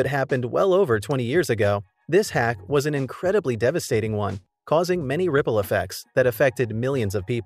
it happened well over 20 years ago, this hack was an incredibly devastating one causing many ripple effects that affected millions of people